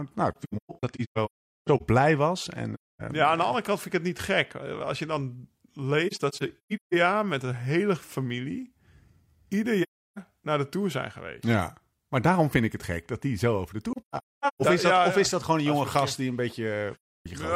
Nou, het viel me op dat hij zo, zo blij was. En, ja, aan de andere kant vind ik het niet gek. Eh, als je dan leest dat ze ieder jaar met de hele familie... ieder jaar naar de Tour zijn geweest. Ja. Maar daarom vind ik het gek dat hij zo over de Tour praat. Ja, of, is dat, of is dat gewoon een jonge gast die een beetje... Een beetje